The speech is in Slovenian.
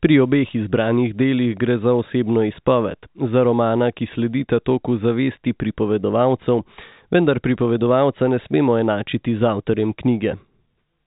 Pri obeh izbranih delih gre za osebno izpoved, za romana, ki sledita toku zavesti pripovedovalcev, vendar pripovedovalca ne smemo enačiti z avtorjem knjige.